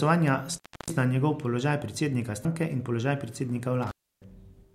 glasovanja odvisna njegov položaj predsednika stranke in položaj predsednika